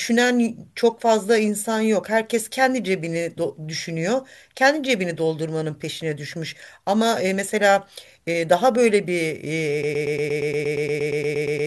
düşünen çok fazla insan yok. Herkes kendi cebini do- düşünüyor. Kendi cebini doldurmanın peşine düşmüş. Ama e, mesela e, daha böyle bir